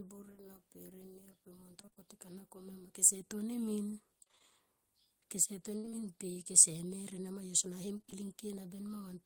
ena pe i nir pe muntua kaik ana komia ma kese toni min, kese min pe kese mer ena ma yo sona him kiling ke ra ben ma vantem